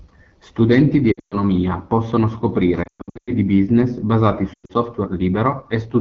Studenti di economia possono scoprire modelli di business basati sul software libero e